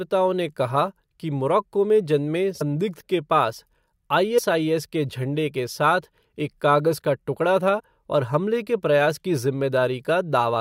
ने कहा कि मोरक्को में जन्मे संदिग्ध के पास आईएसआईएस के झंडे के साथ एक कागज़ का टुकड़ा था और हमले के प्रयास की ज़िम्मेदारी का दावा